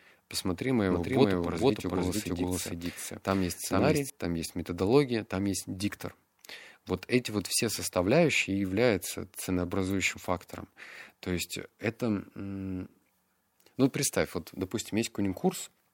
посмотри моего бота по развитию голоса и дикции. Там есть сценарий, там есть методология, там есть диктор. Вот эти вот все составляющие являются ценообразующим фактором. То есть это... Ну, представь, вот, допустим, есть какой-нибудь курс,